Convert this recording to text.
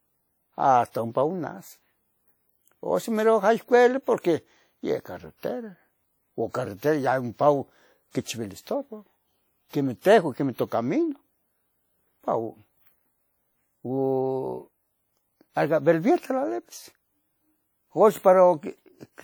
hasta ompa onahsi. Oxan mero aycueli porque ye carretera, oh carretera ya ompau quichiuilis estorbo quemen tehuan quemen tocamino pao tlalivis ox para